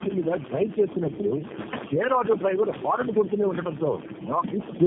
మీద డ్రైవ్ చేస్తున్నప్పుడు, share auto driver horn కొడుతూనే ఉండటంతో నాకు